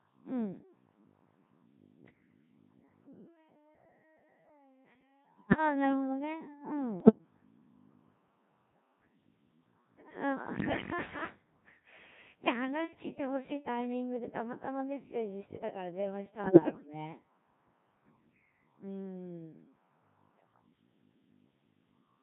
うん。ああー、なるほどね。うん。あ、じゃあ話聞いてほしいタイミングでたまたまメッセージしてたから電話したんだろうね。うん。